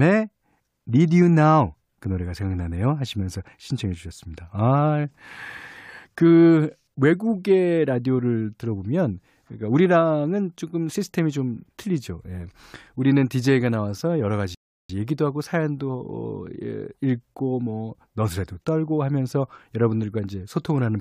Need You Now. 그 노래가 생각나네요. 하시면서 신청해 주셨습니다. 아, 그 외국의 라디오를 들어보면 그러니까 우리랑은 조금 시스템이 좀 틀리죠. 예. 우리는 디제이가 나와서 여러 가지 얘기도 하고 사연도 어, 예, 읽고 뭐 너스레도 떨고 하면서 여러분들과 이제 소통을 하는